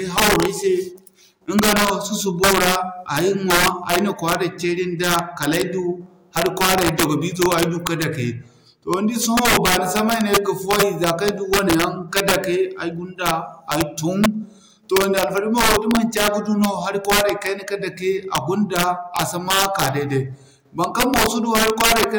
hawru ay se ŋga no susubo ra ay ɲwaa, ay na kwaari ceeri nda. Kala ay du hari kwaaray dogobizo wo ay du ka dake. Toh ni di sohõ baani samay ay ga foy zakaŋ ay du waneyaŋ ka dake, ay gunda, ay tun. Toh ni di alfari mo da manci a ga du no hari kwaaray kayna ka dake, gunda a si ma a ka day-day. Baŋkaŋ mo si du hari kwaaray ka